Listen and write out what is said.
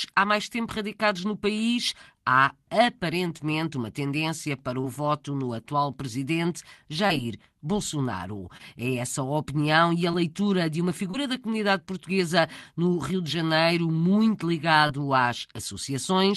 há mais tempo radicados no país, há aparentemente uma tendência para o voto no atual presidente Jair Bolsonaro. É essa a opinião e a leitura de uma figura da comunidade portuguesa no Rio de Janeiro, muito ligado às associações